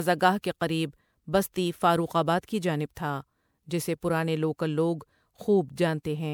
گاہ کے قریب بستی فاروق آباد کی جانب تھا جسے پرانےلوکل لوگ خوب جانتے ہیں